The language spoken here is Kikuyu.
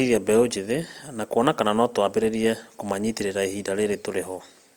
mbeũ njĩthĩ na kuona kana no twambĩrĩrie kũmanyitĩrĩra ihinda rĩrĩ tũrĩ ho